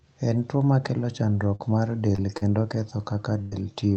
En tuo makelo chandruok mar del kendo ketho kaka del tiyo.